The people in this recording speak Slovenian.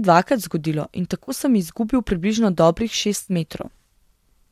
dvakrat zgodilo in tako sem izgubil približno dobrih šest metrov.